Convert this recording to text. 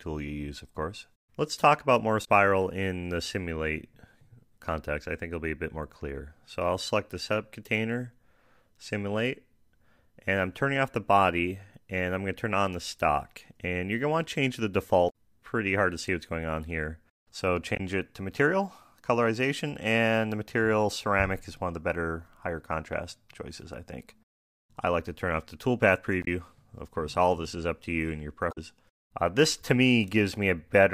tool you use, of course. Let's talk about morph spiral in the simulate context. I think it'll be a bit more clear. So I'll select the setup container, simulate, and I'm turning off the body and I'm going to turn on the stock. And you're going to want to change the defaults. pretty hard to see what's going on here. So change it to material, colorization, and the material ceramic is one of the better higher contrast choices, I think. I like to turn off the toolpath preview. Of course, all of this is up to you and your preferences. Uh, this, to me, gives me a